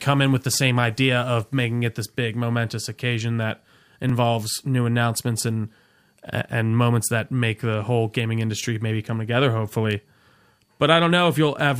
come in with the same idea of making it this big momentous occasion that involves new announcements and and moments that make the whole gaming industry maybe come together. Hopefully, but I don't know if you'll